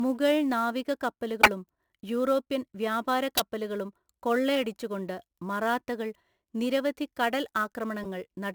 മുഗൾ നാവിക കപ്പലുകളും യൂറോപ്യൻ വ്യാപാര കപ്പലുകളും കൊള്ളയടിച്ചുകൊണ്ട് മറാത്തകൾ നിരവധി കടൽ ആക്രമണങ്ങൾ നടത്തി.